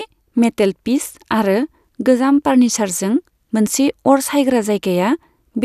metal piece आरो गोजाम फार्निसारजों मोनसे अर सायग्रा जायगाया